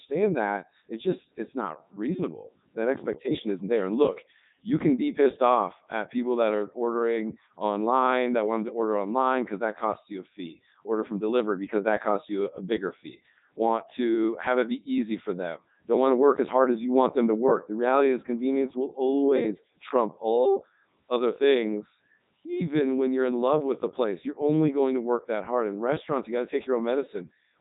understand that, it's just it's not reasonable. That mm. expectation isn't there. And look, you can be pissed off at people that are ordering online that wanted to order online because that costs you a fee. Order from delivery because that costs you a bigger fee. Want to have it be easy for them don't want to work as hard as you want them to work. The reality is, convenience will always trump all other things even when you're in love with the place you're only going to work that hard in restaurants you got to take your own medicine